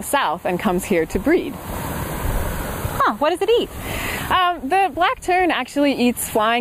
south and comes here to breed. Huh, what does it eat? Um, the black tern actually eats flying